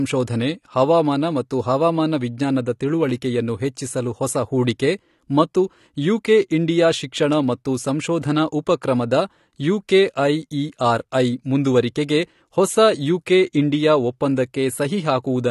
ಸಂಶೋಧನೆ, ಹವಾಮಾನ ಮತ್ತು ಹವಾಮಾನ ವಿಜ್ಞಾನದ ತಿಳಿವಳಿಕೆಯನ್ನು ಹೆಚ್ಚಿಸಲು ಹೊಸ ಹೂಡಿಕೆ, ಮತ್ತು ಯುಕೆ ಇಂಡಿಯಾ ಶಿಕ್ಷಣ ಮತ್ತು ಸಂಶೋಧನಾ ಉಪಕ್ರಮದ ಯುಕೆಐಇಆರ್ ಐ ಮುಂದುವರಿಕೆಗೆ ಹೊಸ ಯುಕೆ ಇಂಡಿಯಾ ಒಪ್ಪಂದಕ್ಕೆ ಸಹಿ ಹಾಕುವುದನ್ನು